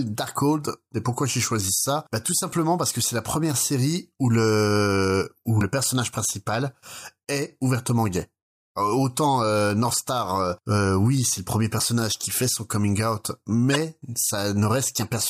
Darkhold. Et pourquoi j'ai choisi ça Bah tout simplement parce que c'est la première série où le où le personnage principal est ouvertement gay. Euh, autant euh, North Star, euh, euh, oui, c'est le premier personnage qui fait son coming out, mais ça ne reste